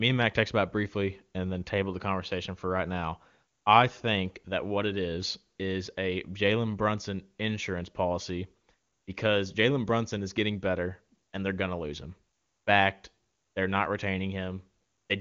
me and Mac text about briefly and then table the conversation for right now. I think that what it is is a Jalen Brunson insurance policy because Jalen Brunson is getting better and they're gonna lose him. Fact, they're not retaining him. They